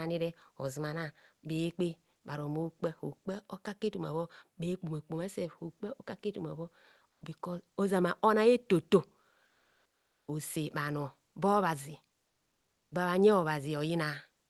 bani ozumana bhekpe bharo mo kpa hokpa okaku etoma bho, bhe ku bha kubha sefu okpa okaku etoma bho bkos ozama ona etoto ose bhanor ba obha zi babhayen obha zi oyina